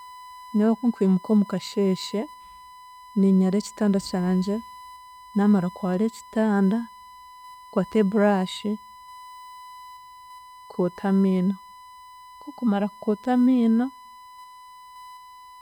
Nyowe kunkwimuka omukasheashe, niinyara ekitanda kyangye, naamara kwara ekitanda, nkwate brush nkuute amiino, kunkumara kukuuta amiino,